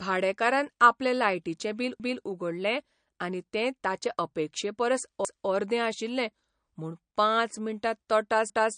भाडेकारान आपलें लायटीचें बिल उगडलें आनी तें ताचे अपेक्षेपरस अर्दें आशिल्लें म्हूण पांच मिनटां तटास